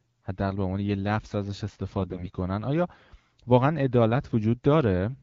حداقل به عنوان یه لفظ ازش استفاده میکنن آیا واقعا عدالت وجود داره